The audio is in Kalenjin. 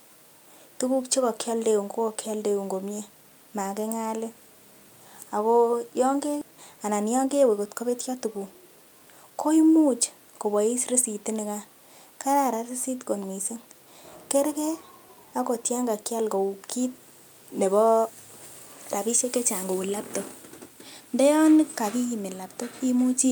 tuguk che kokioldeun, ko kyoldeun komye maging'alin. Ago yon ke anan yon kewe kotko betyo tuguk koimuch kobois risit inikan. Kararan risit kot mising. Kerge agot yon kakyal kou kit nebo rabishek che chang kou laptop ndo yon kagiimit laptop imuchi